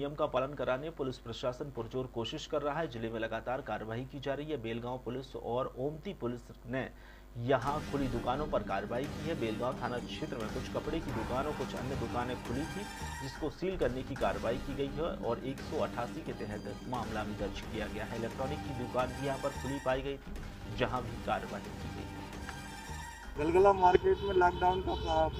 नियम का पालन कराने पुलिस प्रशासन पुरजोर कोशिश कर रहा है जिले में लगातार कार्रवाई की जा रही है बेलगांव पुलिस और ओमती पुलिस ने यहां खुली दुकानों पर कार्रवाई की है बेलगांव थाना क्षेत्र में कुछ कपड़े की दुकान कुछ अन्य दुकानें खुली थी जिसको सील करने की कार्रवाई की गई है और एक के तहत मामला भी दर्ज किया गया है इलेक्ट्रॉनिक की दुकान भी यहाँ पर खुली पाई गई थी जहाँ भी कार्रवाई की गई गलगला मार्केट में लॉकडाउन का